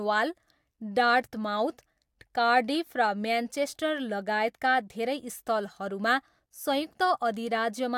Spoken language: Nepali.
कोर्नवाल, डार्टमाउथ, कार्डिफ र म्यानचेस्टर लगायतका धेरै स्थलहरूमा संयुक्त अधिराज्यमा